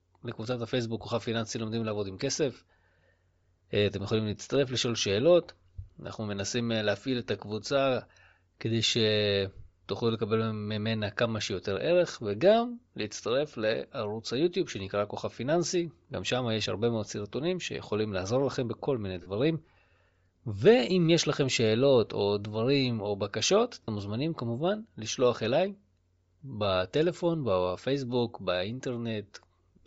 לקבוצת הפייסבוק כוכב פיננסי לומדים לעבוד עם כסף. אה, אתם יכולים להצטרף, לשאול שאלות. אנחנו מנסים להפעיל את הקבוצה כדי ש... תוכלו לקבל ממנה כמה שיותר ערך וגם להצטרף לערוץ היוטיוב שנקרא כוח הפיננסי, גם שם יש הרבה מאוד סרטונים שיכולים לעזור לכם בכל מיני דברים. ואם יש לכם שאלות או דברים או בקשות, אתם מוזמנים כמובן לשלוח אליי בטלפון, בפייסבוק, באינטרנט,